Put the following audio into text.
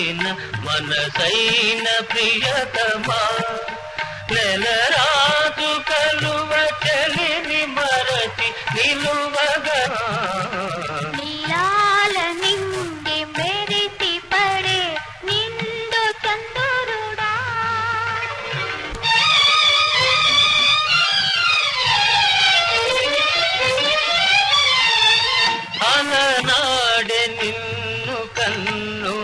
మార్చిన మనసైన ప్రియతమా నెల నెలరాదు కలువ చలిని మరచి నిలువగా నిండి మెరితి పడే నిండు చందరుడా అననాడే నిన్ను